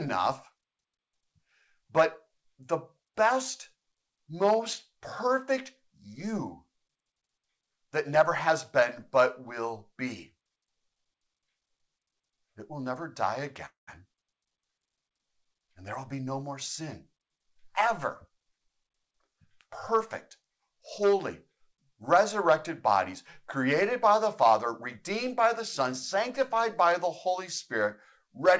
enough, but the best, most perfect you that never has been but will be. It will never die again, and there will be no more sin ever. Perfect, holy, resurrected bodies, created by the Father, redeemed by the Son, sanctified by the Holy Spirit, ready